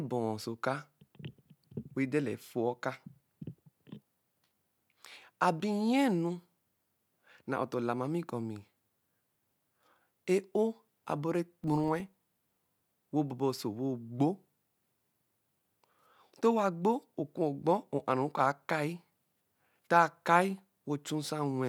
baa oso ɔka, wɛ dala efoɛ oka. A bi nya enu, naa ɔtor lamami kɔ e-o abɔru ekpɔrue, wɛ obaba-oso ogbo. ntɔ owa gbo, okuogbor. wɛ a’ru akai. Nta kai. wɛ ochu nsa oweru